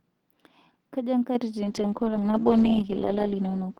Kaja nkatitin tenkolong' nabo niik ilala linonok?